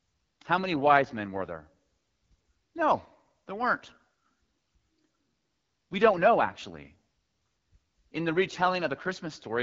How many wise men were there? No, there weren't. We don't know, actually. In the retelling of the Christmas story,